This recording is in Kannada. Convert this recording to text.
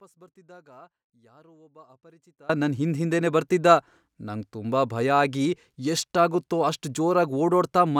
ನನ್ ಹಿಂದ್ಹಿಂದೆನೇ ಬರ್ತಿದ್ದ. ನಂಗ್ ತುಂಬ ಭಯ ಆಗಿ ಎಷ್ಟಾಗತ್ತೋ ಅಷ್ಟ್ ಜೋರಾಗ್ ಓಡೋಡ್ತಾ